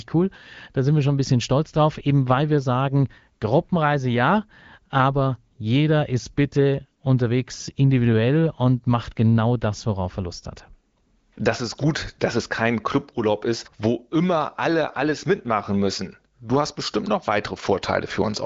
cool. Da sind wir schon ein bisschen stolz drauf, eben weil wir sagen, Gruppenreise ja, aber jeder ist bitte unterwegs individuell und macht genau das, worauf er Lust hat. Das ist gut, dass es kein Cluburlaub ist, wo immer alle alles mitmachen müssen. Du hast bestimmt noch weitere Vorteile für uns